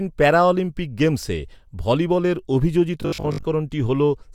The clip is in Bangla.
প্যারালিম্পিক গেমসে, ভলিবলের অভিযোজিত সংস্করণটি হ'ল,